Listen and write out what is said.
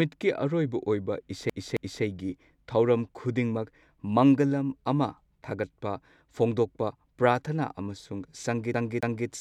ꯅꯨꯃꯤꯠꯀꯤ ꯑꯔꯣꯏꯕ ꯑꯣꯏꯕ ꯏꯁꯩꯒꯤ ꯊꯧꯔꯝ ꯈꯨꯗꯤꯡꯃꯛ, ꯃꯪꯒꯂꯥꯝ ꯑꯃ, ꯊꯥꯒꯠꯄ ꯐꯣꯡꯗꯣꯛꯄ ꯄ꯭ꯔꯥꯊꯅ ꯑꯃꯁꯨꯡ ꯁꯪꯒꯤꯠ